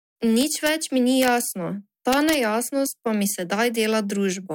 Nič več mi ni jasno, ta nejasnost pa mi sedaj dela družbo.